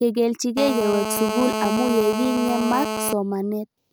Kekilchikei kewek sukul amu ye king'emak somanet